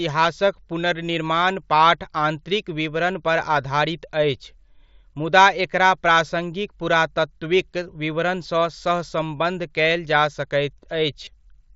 इतिहासक पुनर्निर्माण पाठ आन्तरिक विवरण पर आधारित अछि, मुदा एकरा प्रासङ्गिक पुरातात्विक विवरणसँ सहसम्बद्ध कयल जा सकैत अछि।